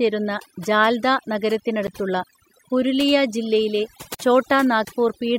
ജാൽദ നഗരത്തിനടുത്തുള്ള പുരുലിയ ജില്ലയിലെ, ചോട്ടാ നാഗ്പൂർ